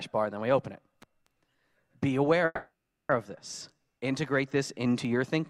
bar, and then we open it. Be aware of this. Integrate this into your thinking.